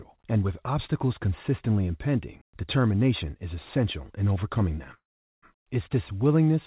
And with obstacles consistently impending, determination is essential in overcoming them. It's this willingness,